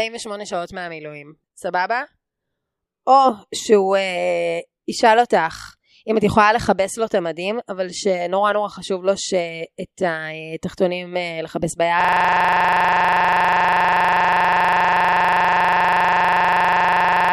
ל-48 שעות מהמילואים, סבבה? או שהוא אה, ישאל אותך אם את יכולה לכבס לו את המדים, אבל שנורא נורא חשוב לו שאת התחתונים אה, לכבס ביד.